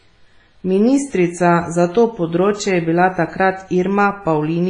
Ministrica za to področje je bila takrat Irma Pavlinič